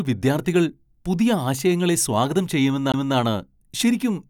വിദ്യാർത്ഥികൾ പുതിയ ആശയങ്ങളെ സ്വാഗതം ചെയ്യുമെന്നാണ് ശെരിക്കും